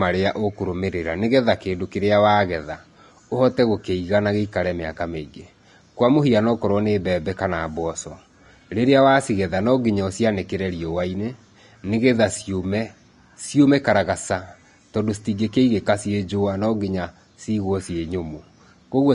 marĩa ũkũrũmĩrĩra nĩgetha kĩndũ kĩrĩa wa getha ũhote gũkĩiga na gĩikare mĩaka mĩingĩ kwa mũhiano ũkorwo nĩ mbembe kana mboco rĩrĩa wa cigetha nonginya ũcianĩkĩre riũa-inĩ nĩgetha ciũme, ciũme karagaca tondũ citingĩkĩigĩka cinjũa nonginya cigwo cinyũmũ. Kogũo